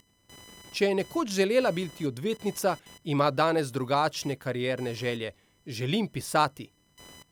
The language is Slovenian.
Če je nekoč želela biti odvetnica, ima danes drugačne karierne želje: "Želim pisati.